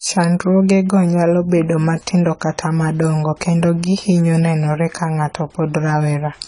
Chandruogego nyalo bedo matindo kata madongo, kendo gihinyo nenore ka ng'ato pod rawera.